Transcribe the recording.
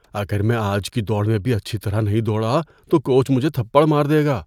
اگر میں آج کی دوڑ میں بھی اچھی طرح نہیں دوڑا تو کوچ مجھے تھپڑ مار دے گا۔